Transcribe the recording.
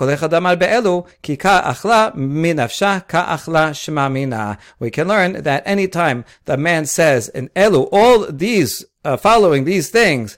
kol echad amar be'elu ki ka achla minafsha ka achla shema mina. We can learn that anytime the man says in elu all these uh, following these things